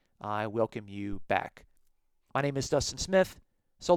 I welcome you back. My name is Dustin Smith. So